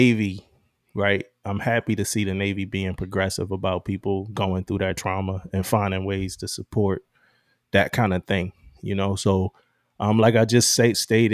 Navy, right? I'm happy to see the Navy being progressive about people going through that trauma and finding ways to support that kind of thing, you know. So, um, like I just say, stated,